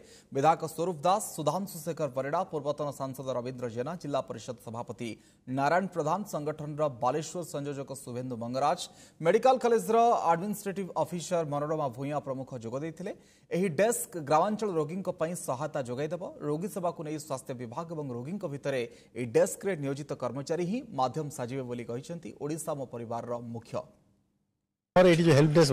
विधायक स्वरूप दास सुधांशु शेखर परिडा पूर्वतन सांसद रविंद्र जेना जिला परिषद सभापति नारायण प्रधान संगठन रो बालेश्वर संयोजक शुभेंदु मंगराज मेडिकल कॉलेज रो एडमिनिस्ट्रेटिव ऑफिसर मनोरमा भुइया प्रमुख जोग देथिले एही डेस्क ग्रामांचल रोगी को पई सहायता जगाई देबो रोगी सेवा को नै स्वास्थ्य विभाग एवं रोगी को भितरे एही डेस्क ଏଥିରେ ନିୟୋଜିତ କର୍ମଚାରୀ ହିଁ ମାଧ୍ୟମ ସାଜିବେ ବୋଲି କହିଛନ୍ତି ଓଡ଼ିଶା ମୋ ପରିବାରର ମୁଖ୍ୟ ଆମର ଏଠି ଯେଉଁ ହେଲ୍ପ ଡେସ୍କ